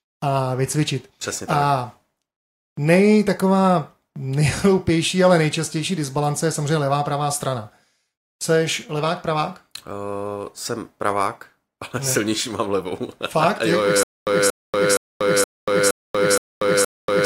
a vycvičit. Přesně tak. A nej taková nejhloupější, ale nejčastější disbalance je samozřejmě levá pravá strana. Jseš levák, pravák? Uh, jsem pravák, ale ne. silnější mám levou. Fakt? jo, jak, jo, jsi prostě